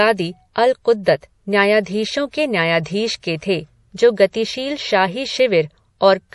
कादी अल क़ुद्दत, न्यायाधीशों के न्यायाधीश के थे, जो गतिशील शाही शिविर और